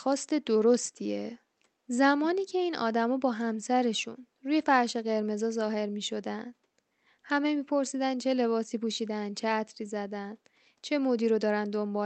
درخواست درستیه زمانی که این آدما با همسرشون روی فرش قرمزا ظاهر میشدن، همه میپرسیدن چه لباسی پوشیدن چه عطری زدن چه مودی رو دارن دنبال